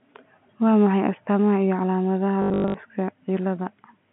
Waa maxay astamaha iyo calaamadaha CLOVES ciladha?